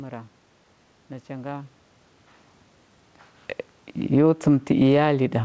məra nacha nga yo tsəmtə iyali ɗa